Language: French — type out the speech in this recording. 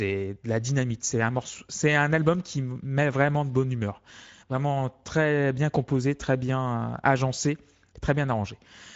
c'est de la dynamite. C'est un c'est un album qui met vraiment de bonne humeur, vraiment très bien composé, très bien euh, agencé, très bien arrangé.